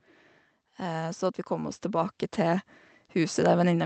Så at vi kom oss tilbake til huset der venninna mi